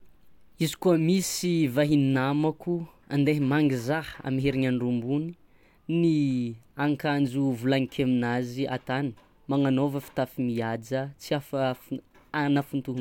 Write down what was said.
Izy koa misy vahiny namako andaihamangy zaha amy herignandro ambony, ny ankanjo volagniky aminazy atany: magnanaova fitafy mihaja tsy anafintohigny